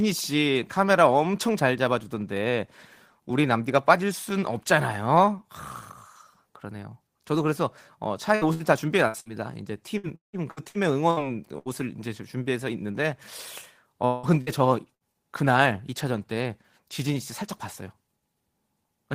씨 카메라 엄청 잘 잡아주던데 우리 남디가 빠질 순 없잖아요. 하, 그러네요. 저도 그래서 어, 차에 옷을 다 준비해 놨습니다. 이제 팀 팀 그 팀의 응원 옷을 이제 준비해서 있는데 어 근데 저 그날 2차전 때 지진이 씨 살짝 봤어요. 예?